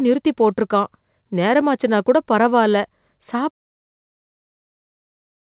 நிறுத்தி போட்ருக்கான், நேரமாச்சுன்னா கூட பரவால்ல, சாப்பாடும் கிடைக்காது போலயே. நான்